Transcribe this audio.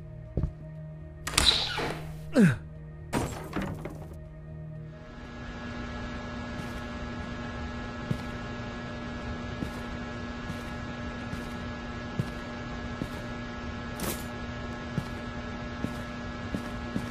Ugh.